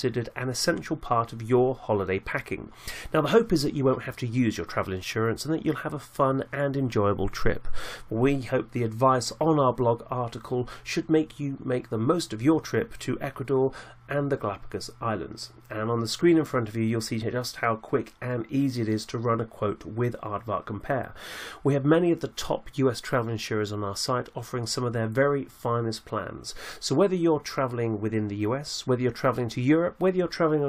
considered an essential part of your holiday packing. Now, the hope is that you won't have to use your travel insurance and that you'll have a fun and enjoyable trip. We hope the advice on our blog article should make you make the most of your trip to Ecuador and the Galapagos Islands. And on the screen in front of you, you'll see just how quick and easy it is to run a quote with Aardvark Compare. We have many of the top US travel insurers on our site offering some of their very finest plans. So whether you're traveling within the US, whether you're traveling to Europe, whether you're traveling on